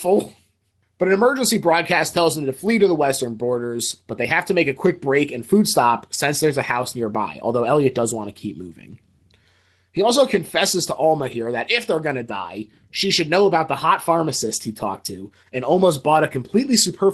But an emergency broadcast tells them to flee to the western borders, but they have to make a quick break and food stop since there's a house nearby, although Elliot does want to keep moving. He also confesses to Alma here that if they're going to die, she should know about the hot pharmacist he talked to and almost bought a completely superfluous